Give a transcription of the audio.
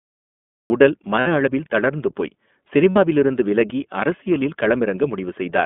உடல், மன அளவில் தளர்ந்துபோய், சினிமாவிலிருந்து விலகி அரசியலில் களமிறங்க முடிவுசெய்தார்.